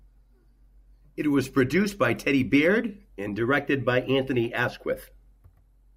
It was produced by Teddy Baird and directed by Anthony Asquith.